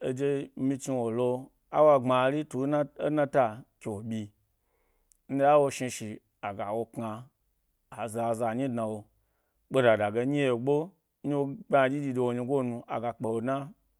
eje myichni wo lo awa gbmari tuna enato kewo ɓyi ndye awo shnishi, aga wo kna azaza nyi dna wo, kpedadage nyi yi’o gbo, ndye wu kpa ynaɗyi dyi de wo nyigo nu aga kpawo dna